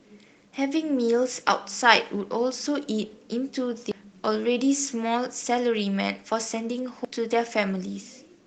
having meals outside would also eat into their already small salary meant for sending home to their families